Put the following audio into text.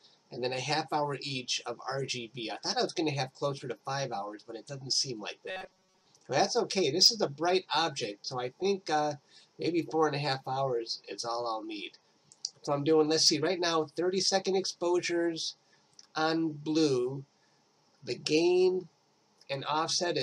and then a half hour each of RGB. I thought I was going to have closer to five hours, but it doesn't seem like that. But that's okay. This is a bright object, so I think uh, maybe four and a half hours is all I'll need. So I'm doing, let's see, right now 30 second exposures on blue. The gain and offset